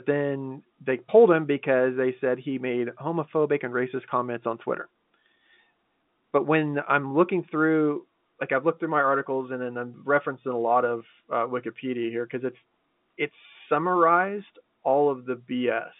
then they pulled him because they said he made homophobic and racist comments on Twitter. But when I'm looking through, like I've looked through my articles and then I'm referencing a lot of uh, Wikipedia here because it's it's summarized all of the BS,